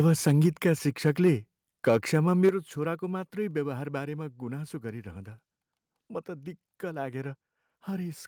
सङ्गीतका शिक्षकले कक्षामा मेरो छोराको मात्रै व्यवहारबारेमा गुनासो गरिरहँदा म त दिक्क लागेर हरेश